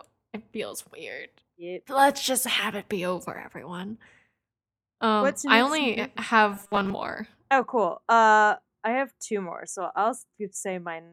It feels weird. Yep. Let's just have it be over, everyone. Um, I only movie? have one more. Oh, cool. Uh, I have two more, so I'll say my